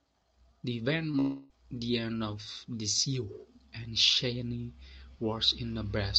The event marked the end of the Sioux and Cheyenne Wars in Nebraska.